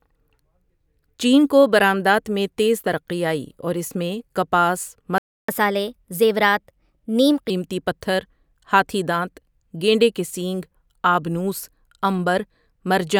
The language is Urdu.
چین کو برآمدات میں تیز ترقی آئی اور اس میں کپاس، مصالحے، زیورات، نیم قیمتی پتھر، ہاتھی دانت، گینڈے کے سینگ، آبنوس، عنبر، مرجان